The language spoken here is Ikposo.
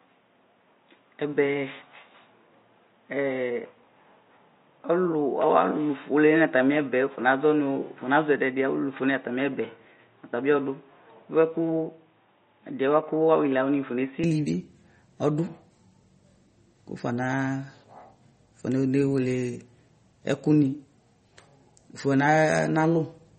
Ɛbɛ ɔlʋlʋfʋele wani atami ɛbɛ wʋfɔ nazɔnʋ wʋfɔ nazɔ tɛdiɛ ɔlʋlʋfʋele wani ɛtu ɔtabi ɔdʋ bʋapɛkʋ awixla wani wafɔnesinibi ɔdʋ ufɔna ʋfɔnewele ɛkʋni ʋfɔna nalʋ